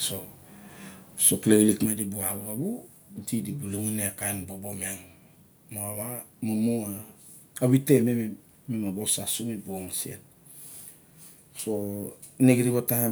so a visok lixlik miong di bu a wa kaw da, di bulunguse a kain bobo miang. Moxawa mumu a vite imem a wos a su mi bu oxisen. So ine xirip a taim